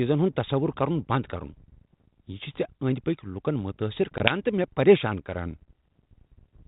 چیزن ہنٛد تصور کرن بنٛد کرن۔ یہ چھ ژے أنٛدۍ پٔکۍ لکن متٲثر کران تہٕ مےٚ پریشان کران۔